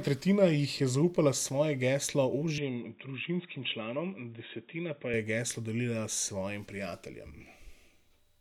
tretjina jih je zaupala svoje geslo ožjim družinskim članom, desetina pa je geslo delila s svojim prijateljem.